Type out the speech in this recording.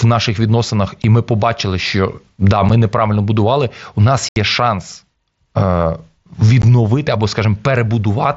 наших відносинах, і ми побачили, що да, ми неправильно будували. У нас є шанс е, відновити або, скажімо, перебудувати